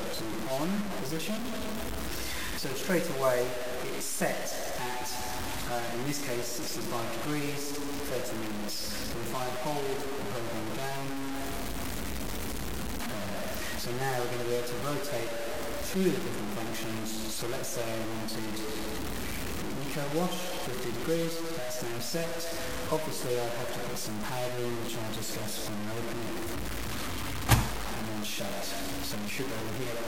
to the on position. So straight away it's set at, uh, in this case, 65 degrees, 30 minutes. But if I hold the program down, there. So now we're going to be able to rotate through the different functions. So let's say I wanted the Eco Wash, 50 degrees, that's now set. Obviously I'd have to put some powder in, which I'll discuss when I open it, and then shut. So you should be able to hear that